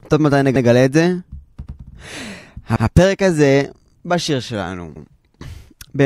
טוב, מתי נגלה את זה? הפרק הזה בשיר שלנו.